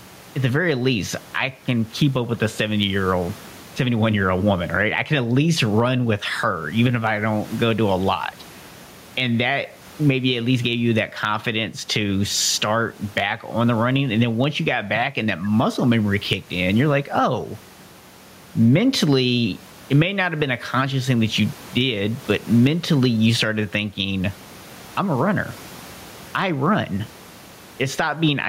at the very least, I can keep up with a 70 year old, 71 year old woman, right? I can at least run with her, even if I don't go do a lot. And that maybe at least gave you that confidence to start back on the running. And then once you got back and that muscle memory kicked in, you're like, oh, mentally, it may not have been a conscious thing that you did, but mentally you started thinking, I'm a runner. I run. It stopped being I